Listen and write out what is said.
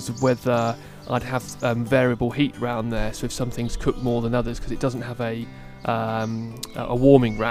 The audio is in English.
whether I'd have um, variable heat round there, so if something's cooked more than others, because it doesn't have a um, a warming